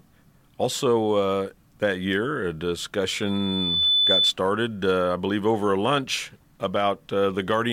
Also, uh, that year, a discussion got started, uh, I believe, over a lunch about uh, the guardian